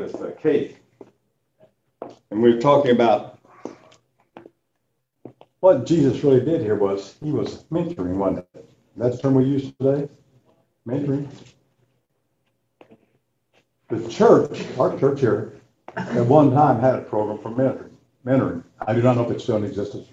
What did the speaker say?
with uh, Kate, and we were talking about what Jesus really did here was he was mentoring, wasn't it? That's the term we use today, mentoring. The church, our church here, at one time had a program for mentoring. Mentoring. I do not know if it's still in existence